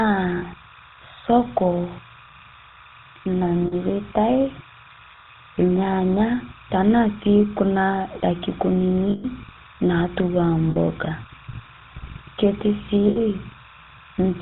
naa soko namiritai lyaanya tanaa sii kuna daki kunini natuwaa mboga, keti sii